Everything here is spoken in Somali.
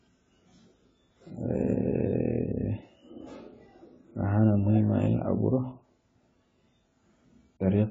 waxaana muhiim ah in loo abuuro dariiq